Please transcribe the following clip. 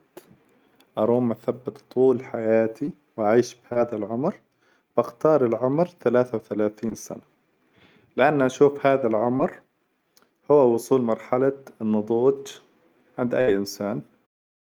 أروم أثبته طول حياتي وأعيش بهذا العمر، باختار العمر ثلاثة و ثلاثين سنة، لأن أشوف هذا العمر هو وصول مرحلة النظوج عند أي إنسان،